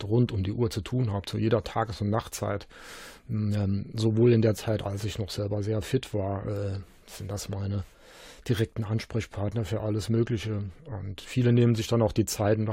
rund um die Uhr zu tun habe, zu jeder Tages- und Nachtzeit. Hm, ähm, sowohl in der Zeit, als ich noch selber sehr fit war, äh, sind das meine direkten Ansprechpartner für alles Mögliche. Und viele nehmen sich dann auch die Zeit und